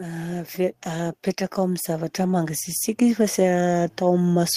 Apetrakao amin'ny zavatra mangatsiatsiaka izy fa tsy atao amin'ny masoandro.